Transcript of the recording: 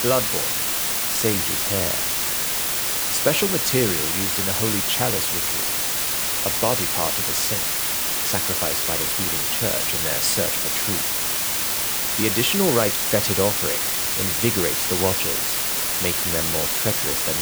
bloodborne, sage's hair, special material used in a holy chalice ritual, a body part of a saint sacrificed by the healing church in their search for truth. The additional rite fetid offering invigorates the watchers, making them more treacherous than